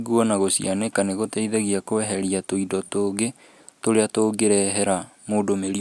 nguo na gũcĩanĩka nĩ gũteithagia kweheria tũindo tũngĩ tũrĩa tũngĩrehera mũndũ mũrimũ.